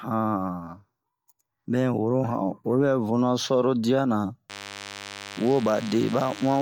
mɛ woro mu han o oyi bɛ vunu'a su'aro diya na wobade ba uwan